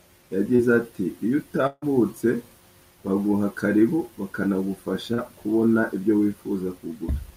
Yagize ati “iyo utambutse baguha karibu bakanagufasha kubona ibyo wifuza kugura.